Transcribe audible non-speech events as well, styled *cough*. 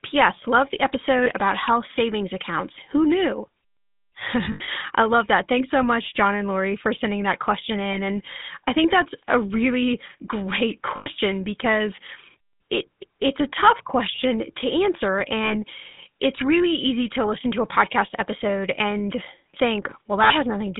P.S. Love the episode about health savings accounts. Who knew? *laughs* I love that. Thanks so much, John and Lori, for sending that question in. And I think that's a really great question because it it's a tough question to answer. And it's really easy to listen to a podcast episode and think, well, that has nothing to